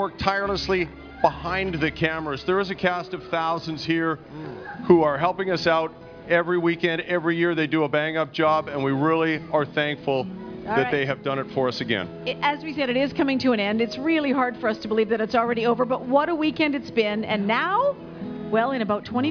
worked tirelessly behind the cameras. There is a cast of thousands here who are helping us out every weekend, every year. They do a bang up job, and we really are thankful all that right. they have done it for us again. As we said, it is coming to an end. It's really hard for us to believe that it's already over, but what a weekend it's been. And now well, in about 25